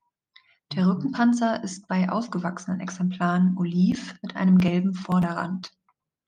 Der Rückenpanzer ist bei ausgewachsenen Exemplaren oliv mit einem gelben Vorderrand.